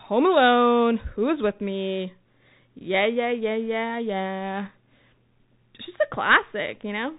Home Alone, Who's With Me? Yeah, yeah, yeah, yeah, yeah. It's just a classic, you know?